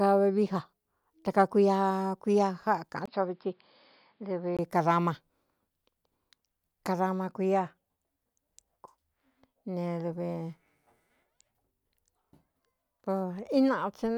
takavvií ja takakuia kuia jáꞌa kāꞌán ch o vitsi dɨvi adaakadaakuíanvnatsen